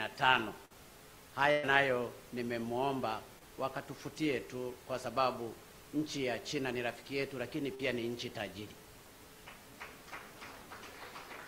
na tano. Haya nayo nimemwomba wakatufutie tu, kwa sababu nchi ya China ni rafiki yetu, lakini pia ni nchi tajiri.